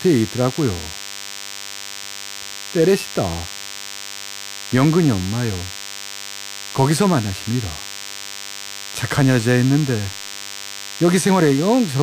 돼 있더라고요. 때레시다. 명근이 엄마요. 거기서 만나십니다. 착한 여자였는데 여기 생활에 영